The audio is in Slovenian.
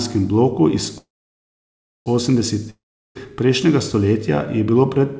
bloku iz osemdesetih prejšnjega stoletja je bilo pred